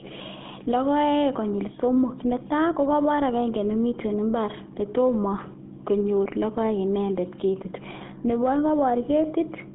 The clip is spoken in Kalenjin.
logoek konyil somok. Netai ko kabor akenge nemiten mbar netomo konyor logoek inendet ketit, nebo aeng kabor ketit